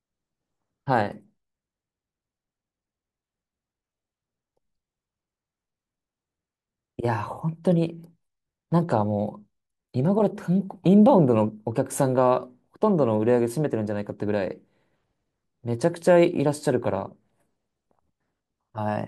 はい。いや、本当に、なんかもう、今頃観光インバウンドのお客さんがほとんどの売り上げ占めてるんじゃないかってぐらい、めちゃくちゃいらっしゃるから、は